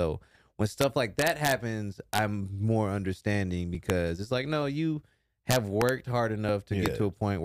so when stuff like that happens, I'm more understanding because it's like, no, you have worked hard enough to yeah. get to a point